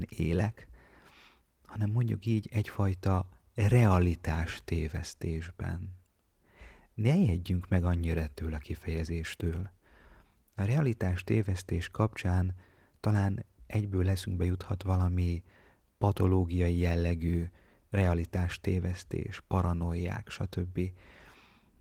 élek, hanem mondjuk így egyfajta realitás tévesztésben. Ne jegyünk meg annyira ettől a kifejezéstől. A realitás tévesztés kapcsán talán egyből leszünkbe juthat valami patológiai jellegű realitás tévesztés, paranoiák, stb.